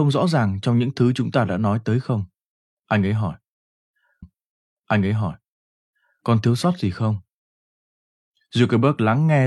rõ ràng trong những thứ chúng ta đã nói tới không? Anh ấy hỏi. Còn thiếu sót gì không? Zuckerberg lắng nghe